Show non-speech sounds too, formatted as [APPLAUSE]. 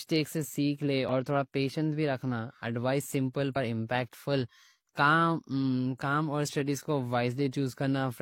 مِسٹیک سے سیکھ لے اور تھوڑا پیشنس بھی رکھنا۔ ایڈوائس سمپل پر امپیکٹ فل [HESITATION] کام اور سٹڈیز کو وائزلی چوز کرنا،